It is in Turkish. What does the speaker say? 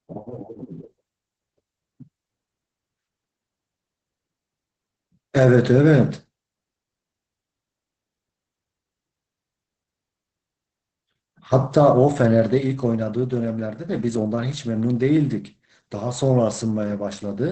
Evet, evet. Hatta o Fener'de ilk oynadığı dönemlerde de biz ondan hiç memnun değildik. Daha sonra ısınmaya başladı.